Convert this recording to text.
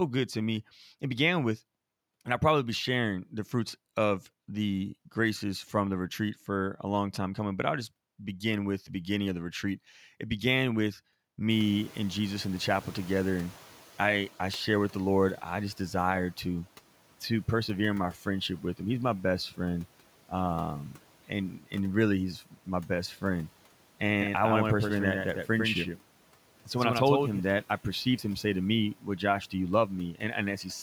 good to me. It began with, and I'll probably be sharing the fruits of the graces from the retreat for a long time coming, but I'll just begin with the beginning of the retreat. It began with me and Jesus in the chapel together and I I share with the Lord. I just desire to to persevere in my friendship with him. He's my best friend, um, and and really he's my best friend, and I want to persevere in that that friendship. So when I told him that, I perceived him say to me, "Well, Josh, do you love me?" And and as he